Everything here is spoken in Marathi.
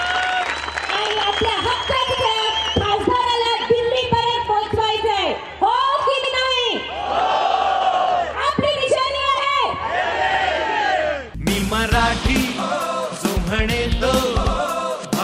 आणि आपल्या हक्काच्या खासदाराला दिल्ली पर्यंत पोहोचवायचंय हो की नाही आपली निशाणी आहे मी मराठी जो तो